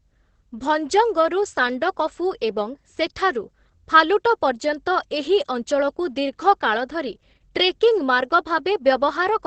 ଭଞ୍ଜଙ୍ଗରୁ ସାଣ୍ଡକଫୁ ଏବଂ ସେଠାରୁ ଫାଲୁଟ ପର୍ଯ୍ୟନ୍ତ ଏହି ଅଞ୍ଚଳକୁ ଦୀର୍ଘ କାଳ ଧରି ଟ୍ରେକିଙ୍ଗ୍ ମାର୍ଗ ଭାବେ ବ୍ୟବହାର